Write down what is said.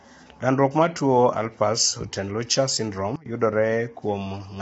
Landruok mar tuo Alpers-Huttenlocher syndrome yudore kuom